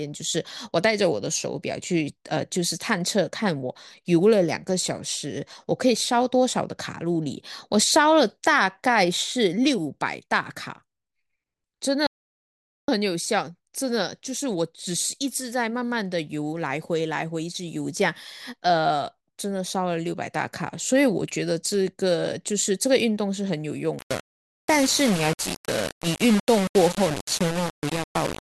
验，就是我带着我的手表去呃，就是探测看我游了两个小时，我可以烧多少的卡路里。我烧了大概是六百大卡真的很有效，真的就是我只是一直在慢慢的游来回来回一直游这样，呃，真的烧了六百大卡，所以我觉得这个就是这个运动是很有用的，但是你要记得，你运动过后你千万不要暴饮